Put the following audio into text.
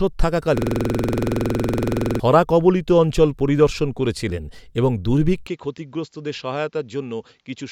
থাকাকালীন, খরা কবলিত অঞ্চল পরিদর্শন করেছিলেন এবং দুর্ভিক্ষে ক্ষতিগ্রস্তদের সহায়তার জন্য কিছু